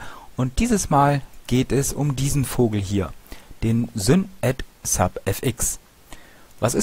und dieses Mal geht es um diesen Vogel hier, den SYN-AD-SUB-FX. Was ist